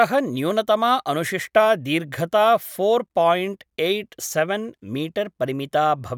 न्यूनतमा अनुशिष्टा दीर्घता four point eight seven metre परिमिता